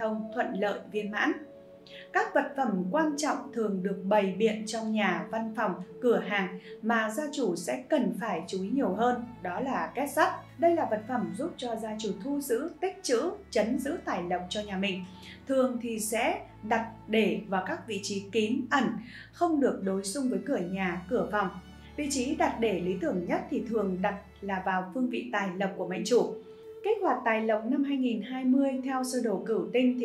thông, thuận lợi, viên mãn. Các vật phẩm quan trọng thường được bày biện trong nhà, văn phòng, cửa hàng mà gia chủ sẽ cần phải chú ý nhiều hơn, đó là két sắt. Đây là vật phẩm giúp cho gia chủ thu giữ, tích trữ, chấn giữ tài lộc cho nhà mình. Thường thì sẽ đặt để vào các vị trí kín ẩn, không được đối xung với cửa nhà, cửa phòng. Vị trí đặt để lý tưởng nhất thì thường đặt là vào phương vị tài lộc của mệnh chủ Kích hoạt tài lộc năm 2020 theo sơ đồ cửu tinh